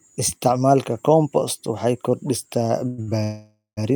Isticmaalka compost waxay kordhisaa bacrinta